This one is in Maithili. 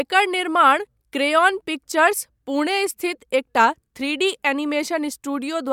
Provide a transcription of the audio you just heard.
एकर निर्माण क्रेयॉन पिक्चर्स, पुणे स्थित एकटा थ्रीडी एनीमेशन स्टूडियो